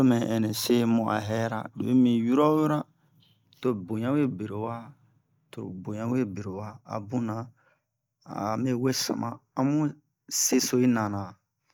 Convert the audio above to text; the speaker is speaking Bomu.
mɛ ɛnɛ se mu a hɛra lo yi mi yoro wo yoro to boɲa we bero wa to boɲa we bero wa a buna a me we sama a mu seso yi na nan